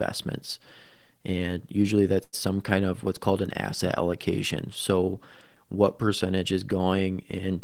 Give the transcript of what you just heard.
investments. And usually that's some kind of what's called an asset allocation. So, what percentage is going